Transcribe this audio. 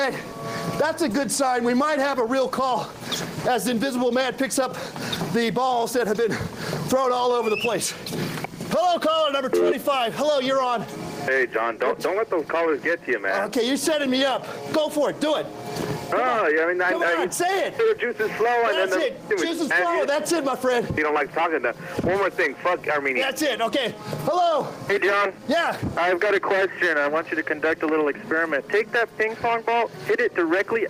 lit. That's a good sign, we might have a real call as the invisible man picks up the balls that have been thrown all over the place. Hello, caller number 25. Hello, you're on. Hey, John, don't don't let those callers get to you, man. Okay, you're setting me up. Go for it. Do it. Come oh, yeah, I mean, Come I, on, I, say it. The juice is slow. That's and then the, it. Juice is slow. That's it, my friend. You don't like talking to. One more thing. Fuck Armenia. That's it. Okay. Hello. Hey, John. Yeah. I've got a question. I want you to conduct a little experiment. Take that ping pong ball, hit it directly